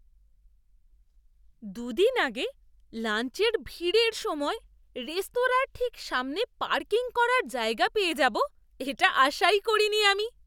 দু দিন আগে, লাঞ্চের ভিড়ের সময়ে রেস্তোরাঁর ঠিক সামনে পার্কিং করার জায়গা পেয়ে যাব এটা আশা ই করিনি আমি!